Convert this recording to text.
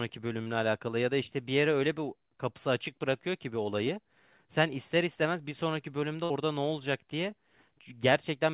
sonraki bölümle alakalı ya da işte bir yere öyle bir kapısı açık bırakıyor ki bir olayı. Sen ister istemez bir sonraki bölümde orada ne olacak diye Gerçekten